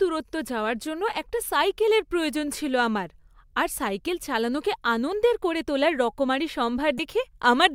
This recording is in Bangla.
দূরত্ব যাওয়ার জন্য একটা সাইকেলের প্রয়োজন ছিল আমার, আর সাইকেল চালানোকে আনন্দের করে তোলার রকমারি সম্ভার দেখে আমার